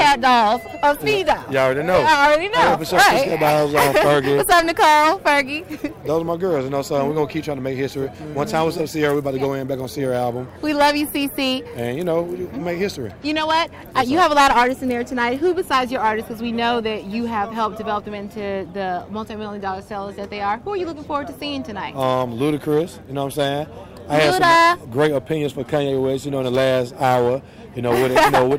on. dolls on speed yeah, Y'all already know. I already know. I right. dolls on Fergie. What's up, Nicole? Fergie. Those are my girls, you know. So we're gonna keep trying to make history. One time was up Ciara. We're about to go in back on Ciara album. We love you, CC. And you know, we make history. You know what? Uh, you have a lot of artists in there tonight. Who besides your artists? Because we know that you have helped develop them into the multi-million dollar sellers that they are. Who are you looking forward to seeing tonight? Um, Ludacris, you know what I'm saying? I had some great opinions for Kanye West, you know, in the last hour, you know, what, you know,